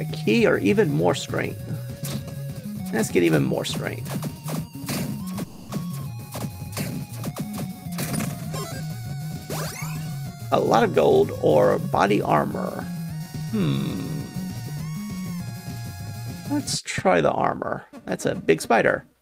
A key or even more strength. Let's get even more strength. a lot of gold or body armor. Hmm. Let's try the armor. That's a big spider.